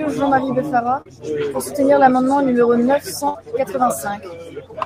Jean-Marie Beffara, pour soutenir l’amendement numéro neuf cent quatre-vingt-cinq.